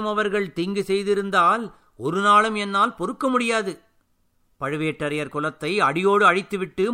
அவர்கள் தீங்கு செய்திருந்தால் ஒரு நாளும் என்னால் பொறுக்க முடியாது பழுவேட்டரையர் குலத்தை அடியோடு அழித்துவிட்டு